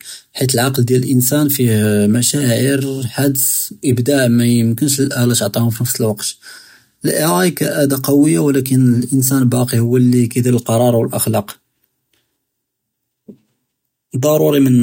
חֵית אֶלְעַקְל דִּיַאל אֶלְאִנְסָאן פִּיה מַשָּׁاعִיר אה חֶדֶס אִבְדָاع מַא יְמוּכֶּש לֶאֶלָה תְּעַטִּיְהֶם בִּנְפְס אֶלְוַקְת, אֶל־A.I כְּאֻדָה כּוֹוִיָּה וּלָקִין אֶלְאִנְסָאן בַּאקִי הוּוּא לִי כַּאִידִיר אֶלְקַרָאר וְאֶלְאַخְלָאק אה דַרּוּרִי